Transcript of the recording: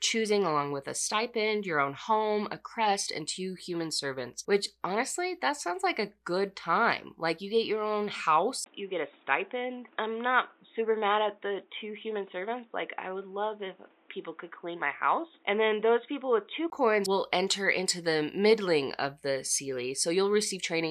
choosing, along with a stipend, your own home, a crest, and two human servants, which honestly, that sounds like a good time. Like you get your own house house, you get a stipend. I'm not super mad at the two human servants. Like, I would love if people could clean my house. And then those people with two coins will enter into the middling of the Seelie. So you'll receive training